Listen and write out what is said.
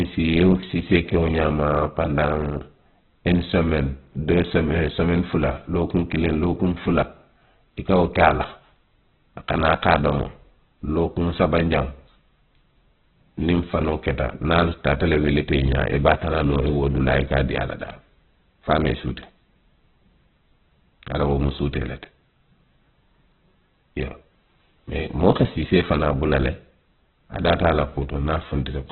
i la siisee ke wo ňaama pandaw ini someeni, doo someeni, someeni fula, lookuŋ kiliŋ, lookuŋ fula, i ka wo ke a la. a ka naa ka a domo, lookuŋ sabanjaŋo, niŋ fanoo keta niŋ a ye a tara ate wulita ite ňaa, i be a tara looriw wo dulaa i ka a dii a la daamiw, fo a maŋ i suutee. I ye a loŋ wo mu suutee le ti; iyoo, moo ka siisee fanaŋ bula le, a daa te a la kuu to. Niŋ a funtita reki,